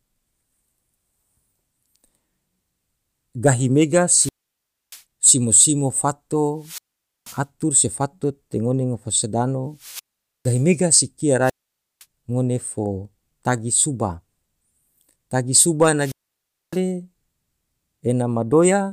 gahi mega simo simo fato atur se fato te ngone ngofa sedano mega si kia ngone fo tagi suba tagi suba mangale ena madoya